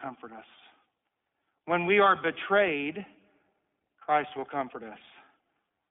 comfort us when we are betrayed christ will comfort us